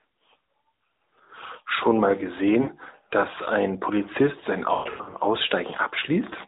Schon mal gesehen, dass ein Polizist sein Auto beim Aussteigen abschließt?